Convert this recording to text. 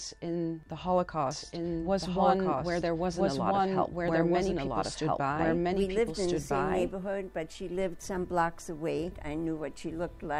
in the Holocaust was one where there wasn't a lot of help, where many people stood by. We lived in the same neighborhood, but she lived some blocks away. I knew what she looked